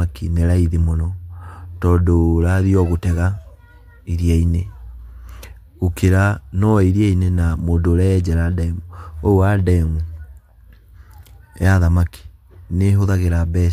thamaki nĩ raithi mũno, tondũ ũrathiĩ o gũtega iria-inĩ, gũkĩra no wa iria-inĩ na mũndũ ũrenjera ndemu. Ũyũ wa ndemu ya thamaki nĩĩhũthagĩra mbeca